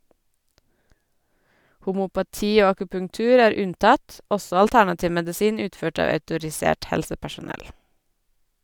Homøopati og akupunktur er unntatt, også alternativ medisin utført av autorisert helsepersonell.